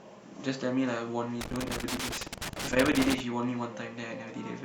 just tell me lah warn me don't ever do this if I ever did it he warn me one time then I never did it ever